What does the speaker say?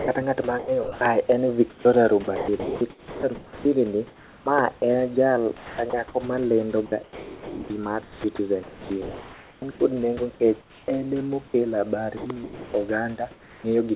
kata ng'at ma ang'eyo kae en Victoria Rubadiri, Victoria Rubadiri ni ma en jal kata nyako malendoga e TV mar Citizen TV. En kod nengo nikech en ema okelo habari omiyo oganda ng'eyo gik